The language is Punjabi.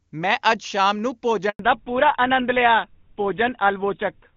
ਮੈਂ ਅੱਜ ਸ਼ਾਮ ਨੂੰ ਭੋਜਨ ਦਾ ਪੂਰਾ ਆਨੰਦ ਲਿਆ ਭੋਜਨ ਆਲਵੋਚਕ